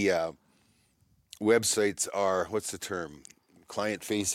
uh, websites are, what's the term, client facing